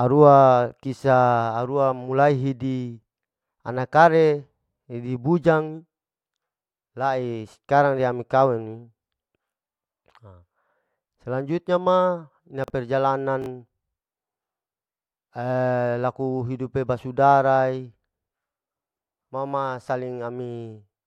arua kisa arua mulai hidi ana kare hidi bujang lae skarang riya mikanu'i, selanjunya ma ina perjalanan laku hidupe basudara'i, ma ma saling ami